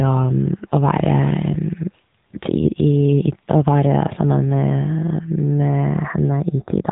å å være ti i i å være sammen med med henne i ti